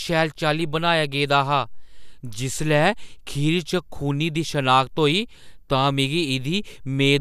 शैल चाल्ली बनाया गेदा हा, जिसलै खीर च खूनी दी शनाख्त होई तां मिगी इʼदी मेद